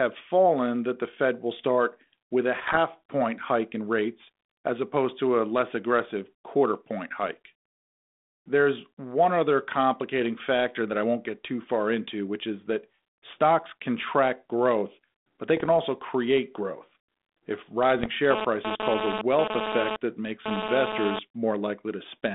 have fallen that the Fed will start with a half point hike in rates as opposed to a less aggressive quarter point hike. There's one other complicating factor that I won't get too far into, which is that stocks can track growth but they can also create growth if rising share prices cause a wealth effect that makes investors more likely to spend.